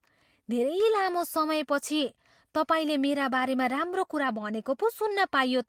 धेरै लामो समयपछि तपाईँले मेरा बारेमा राम्रो कुरा भनेको पो सुन्न पाइयो